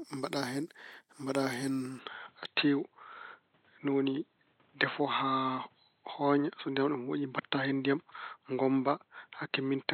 Mbaɗa hen- mbaɗa hen tewu. Ni woni defo haa hooƴa. So ndiyam ɗam hooƴi, mbaɗa hen ndiyam, ngommba hakke